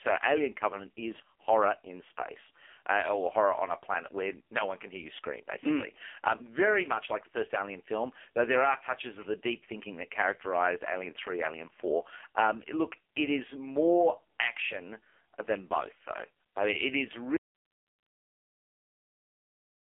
So Alien Covenant is horror in space uh, or horror on a planet where no one can hear you scream, basically. Mm. Um, very much like the first Alien film, though there are touches of the deep thinking that characterized Alien 3, Alien 4. Um, look, it is more action than both, though. I mean, it is really